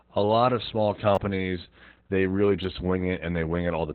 A lot of small companies, they really just wing it and they wing it all the